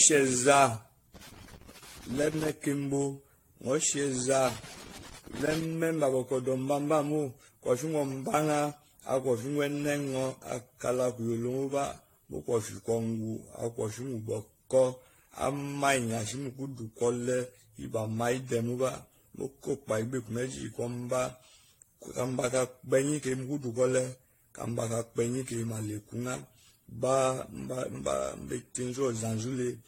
she eza la eme kenbo nyo shi eza la eme mba bokoo odurmbamo enenyo akala keleyi mo kofie ko ngo ama nyashi mokudu kole iyi ba adamayi de moba okokpai gba eku meji hi konba kamba kakpeyi kai mukudu kole kanba kakpeyi kai malekunya